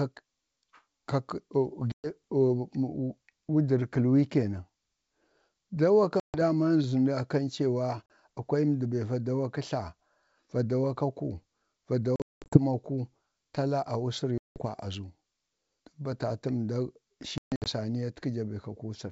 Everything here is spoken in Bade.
wujərak kəlwii keenan. dawa kam dama nən zənu akan cewa akwai ndi bee va dawak kətla, va dawak kaku va dawak təmaku tala a wusar kwaya azu batatinde shine saniyatkəja bee ka wusar.